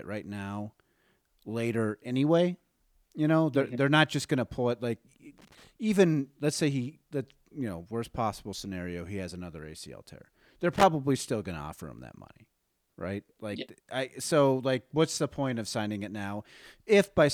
right now later anyway. You know, they're they're not just gonna pull it like even let's say he that you know worst possible scenario he has another ACL tear. They're probably still gonna offer him that money, right? Like yeah. I so like what's the point of signing it now? If by